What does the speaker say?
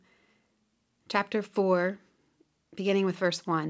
chapter 4, beginning with verse 1.